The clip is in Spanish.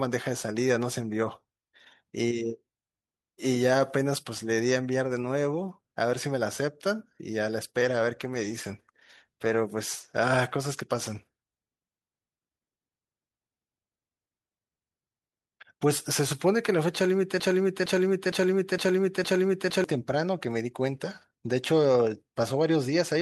bandeja de salida, no se envió. Y, y ya apenas pues le di a enviar de nuevo, a ver si me la aceptan y a la espera, a ver qué me dicen. Pero pues, ah, cosas que pasan. Pues se supone que la fecha límite temprano que me di cuenta. De hecho, pasó varios días ahí